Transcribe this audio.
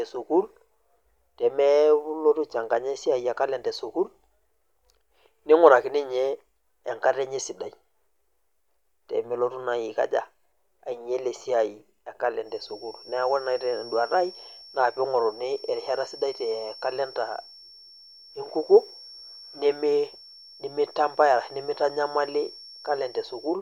esukuul teneeku ilotu aichanganya esiai e kalenda esukuul ningurakini ninye enkata enye sidai peemelotu naa ainyal esiai e kalenda esukuul niaku ore nai ten'duata ai naa piing'oruni erishata sidai te kalenda engukuo nimitanyamali kalenda esukuul